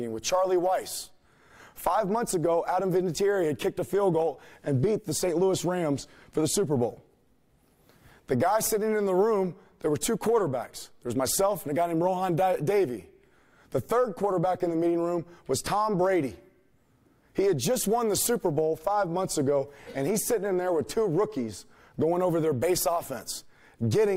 with Charlie Weis. Five months ago, Adam Vinatieri had kicked a field goal and beat the St. Louis Rams for the Super Bowl. The guy sitting in the room, there were two quarterbacks. There was myself and a guy named Rohan Davey. The third quarterback in the meeting room was Tom Brady. He had just won the Super Bowl five months ago, and he's sitting in there with two rookies going over their base offense, getting